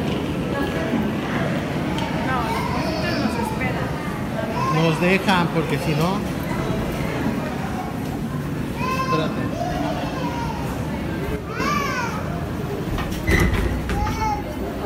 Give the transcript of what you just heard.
nos dejan porque si no espérate sí.